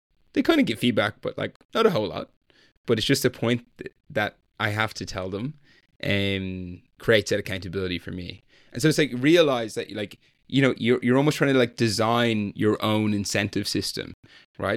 they kind of get feedback but like not a whole lot but it's just a point that i have to tell them um, creates that accountability for me. And so it's like realize that like you know you're you're almost trying to like design your own incentive system, right?